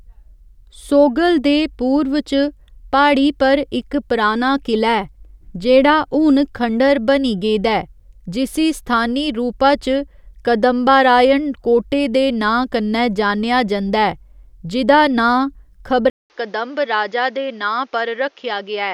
सोगल दे पूर्व च प्हाड़ी पर इक पराना किला ऐ, जेह्ड़ा हून खंडर बनी गेदा ऐ, जिसी स्थानी रूपा च कदंबारायण कोटे दे नांऽ कन्नै जानेआ जंदा ऐ, जि'दा नांऽ खबरै कदंब राजा दे नांऽ पर रक्खेआ गेआ